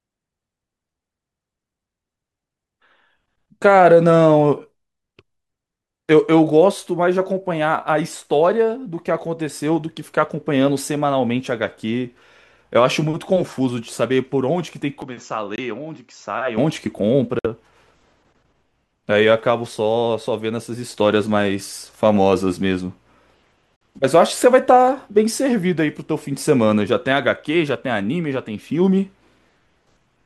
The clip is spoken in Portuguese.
Cara, não, eu, eu gosto mais de acompanhar a história do que aconteceu do que ficar acompanhando semanalmente HQ. Eu acho muito confuso de saber por onde que tem que começar a ler, onde que sai, onde que compra. Aí eu acabo só, só vendo essas histórias mais famosas mesmo. Mas eu acho que você vai estar bem servido aí pro teu fim de semana. Já tem HQ, já tem anime, já tem filme.